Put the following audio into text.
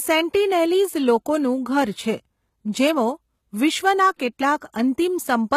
Sentinelese લોકોનું ઘર છે, જેઓ વિશ્વના કેટલાક અંતિમ સંપર્ક